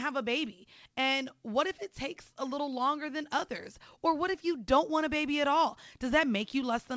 have a baby. And what if it takes a little longer than others? Or what if you don't want a baby at all? Does that make you less than